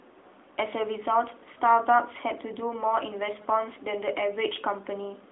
as a result Starbucks had to do more in response than the average company